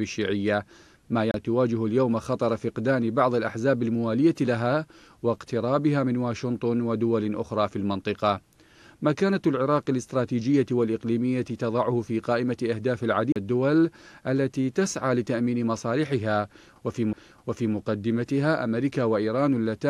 الشيعية ما تواجه اليوم خطر فقدان بعض الأحزاب الموالية لها واقترابها من واشنطن ودول أخرى في المنطقة مكانة العراق الاستراتيجية والإقليمية تضعه في قائمة أهداف العديد الدول التي تسعى لتأمين مصالحها وفي مقدمتها أمريكا وإيران اللتان